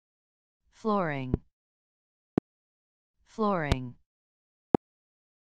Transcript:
flooring flooring